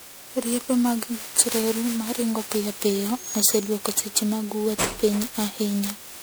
Riepe mag gach reru ma ringo piyo piyo osedwoko seche mag wuoth piny ahinya.